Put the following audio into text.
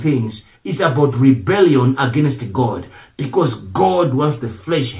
things, it's about rebellion against God because God wants the flesh